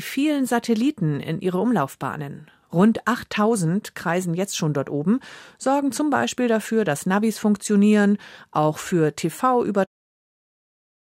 vielen Satelliten in ihre Umlaufbahnen? Rund 8000 kreisen jetzt schon dort oben, sorgen zum Beispiel dafür, dass Navis funktionieren, auch für TV-Übertragungen oder einen guten